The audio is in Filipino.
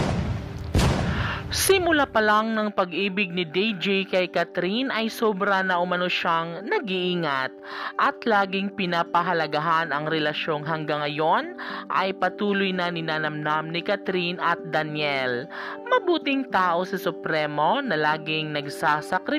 Simula pa lang ng pag-ibig ni DJ kay Catherine ay sobra na umano siyang nag-iingat at laging pinapahalagahan ang relasyong hanggang ngayon ay patuloy na ninanamnam ni Catherine at Daniel mabuting tao si Supremo na laging nagsasakripisyo